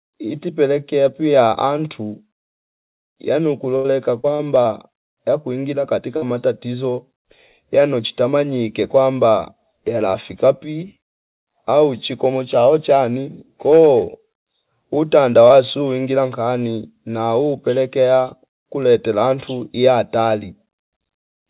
iti pelekea pia antu yanu kuloleka kwamba yakuingila katika matatizo yano chita manyike kwamba ela fikapi au chikomo chaochani koo utandawazi suu ingila kani na upelekea kulete lantu iya tali